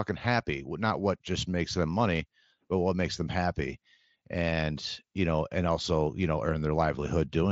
fucking happy not what just makes them money but what makes them happy and you know and also you know earn their livelihood doing